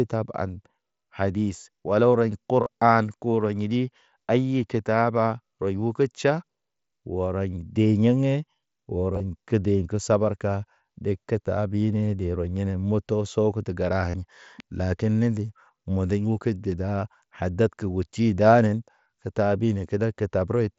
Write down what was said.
ketab an hadis walaw rɔɲ kɔr anə korɔ ɲədi. Aye ke taaba rɔy oke tʃa, wɔrɔɲ de yeŋge, wɔrɔn kede ge sabarka. Dek abi ne de rɔ yene moto, toso ket gəraɲ lakin nendi. Mondiɲ wokid de da, hadad ke weti danen. Ke taabi ne keday ke tabro e